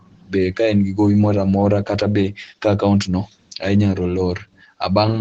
ka en gi gowi moramora kata be ka akaont no inyalo lor. Bang'